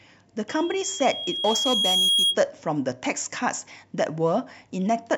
the company said it also benefit from the tax cuts that were enact